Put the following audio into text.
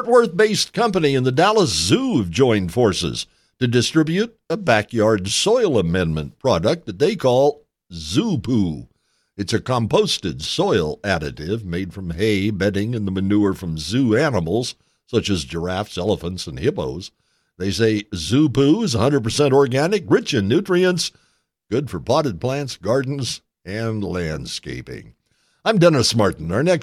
Worth based company and the Dallas Zoo have joined forces to distribute a backyard soil amendment product that they call Zoo Poo. It's a composted soil additive made from hay, bedding, and the manure from zoo animals, such as giraffes, elephants, and hippos. They say Zoo Poo is 100% organic, rich in nutrients, good for potted plants, gardens, and landscaping. I'm Dennis Martin. Our next